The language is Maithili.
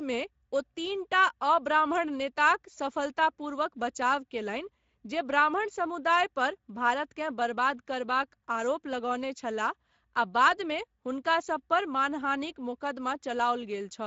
ओ तीनटा अब्राह्मण नेताक सफलतापूर्वक बचाव कयलनि जे ब्राह्मण समुदाय पर भारतकेँ बर्बाद करबाक आरोप लगौने छलाह आ बादमे हुनका सभपर मानहानिक मोकदमा चलाओल गेल